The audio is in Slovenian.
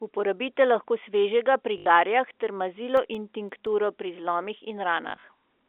Uporabite lahko svežega pri garjah ter mazilo in tinkturo pri zlomih in ranah.